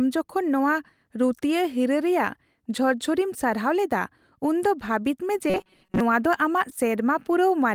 ᱡᱚᱠᱷᱚᱱ ᱱᱚᱶᱟ ᱨᱩᱛᱤᱭᱟᱹ ᱦᱤᱨᱟᱹ ᱨᱮᱭᱟᱜ ᱡᱷᱚᱨᱡᱷᱚᱨᱤᱢ ᱥᱟᱨᱦᱟᱣ ᱞᱮᱫᱟ, ᱩᱱᱫᱚ ᱵᱷᱟᱹᱵᱤᱛᱢᱮ ᱡᱮ ᱱᱚᱶᱟ ᱫᱚ ᱟᱢᱟᱜ ᱥᱮᱨᱢᱟ ᱯᱩᱨᱟᱹᱣ